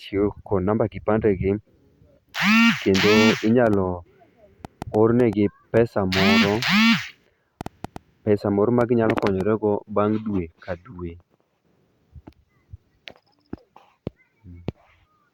kachiel kod namba kipande gi kendo inyalo ornegi pesa moro, pesa[sc] moro ma ginyalo konyore go bang dwe ka dwe